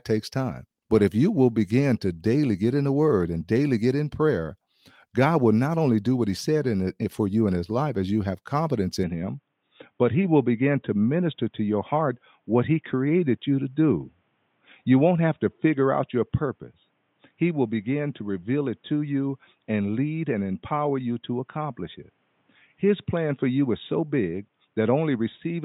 takes time. But if you will begin to daily get in the word and daily get in prayer, God will not only do what he said in it, for you in his life as you have confidence in him, but he will begin to minister to your heart what he created you to do. You won't have to figure out your purpose. He will begin to reveal it to you and lead and empower you to accomplish it. His plan for you is so big that only receiving